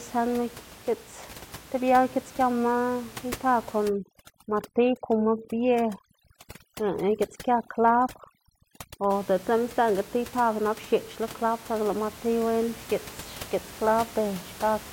sënma i- ikiꞌts tib yag ikiꞌtskiama ita kon martiy kuma bië igiꞌtskia klab o diꞌltsa lëꞌma sdzëꞌnga ti ita nap xieꞌch lo klab, saꞌnga lëꞌ martiy wen xgiꞌts xgiꞌts klab, ber xkakga